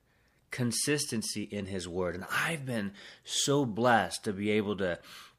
consistency in His Word. And I've been so blessed to be able to